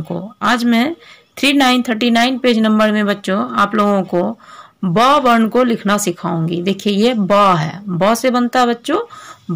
को आज मैं three nine thirty nine page number में बच्चों आप लोगों को ब वर्ण को लिखना सिखाऊंगी देखिए ये ब है ब से बनता है बच्चों